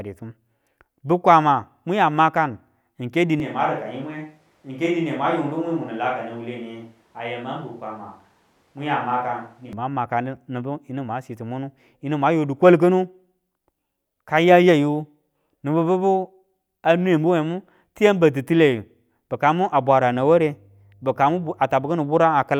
baditu. Biu kwama mwi a makan ng ke dine mwan rikan yimwiye ng ke mwan yin du mwi munin la kanan wuwule niye aya mwan biu kwama mwiya makan dine mwan maka nibu mwan makatu munu yinu mwan yo dikwal kii kaya yayu nibu bibu a nwenbuwemu, tiyan bati tilei bikamu a bwaran a ware, bikamu a tab kini burang a kilan